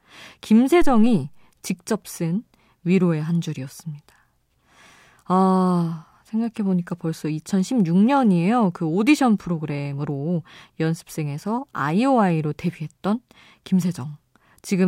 김세정이 직접 쓴 위로의 한 줄이었습니다. 아, 생각해보니까 벌써 2016년이에요. 그 오디션 프로그램으로 연습생에서 아이오아이로 데뷔했던 김세정. 지금은